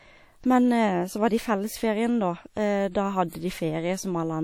Men så var det i fellesferien, da, da hadde de ferie som alle